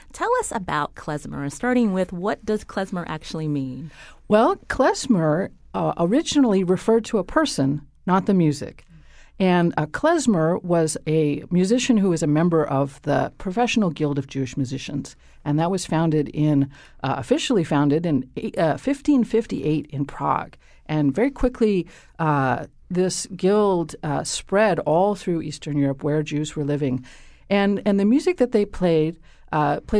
tell us about klezmer, and starting with what does klezmer actually mean? Well, klezmer uh, originally referred to a person, not the music. And a uh, Klezmer was a musician who was a member of the Professional Guild of Jewish Musicians. And that was founded in, uh, officially founded in uh, 1558 in Prague. And very quickly, uh, this guild uh, spread all through Eastern Europe where Jews were living. And, and the music that they played uh, plays